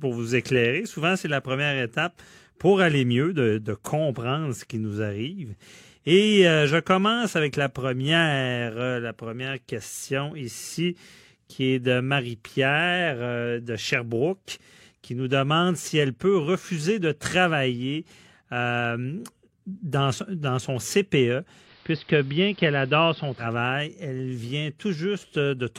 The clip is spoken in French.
pour vous éclairer. Souvent, c'est la première étape pour aller mieux, de, comprendre ce qui nous arrive. Et euh, je commence avec la première, la première question ici qui est de Marie-Pierre euh, de Sherbrooke, qui nous demande si elle peut refuser de travailler euh, dans, son, CPE, puisque bien qu'elle adore son travail, elle vient tout juste de